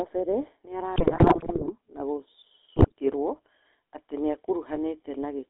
kabere nĩararegana mũno na gũcukĩrwo atĩ nĩakũrũhanĩtio na